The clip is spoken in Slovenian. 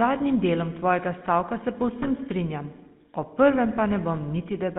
zadnjim delom tvojega stavka se povsem strinjam, o prvem pa ne bom niti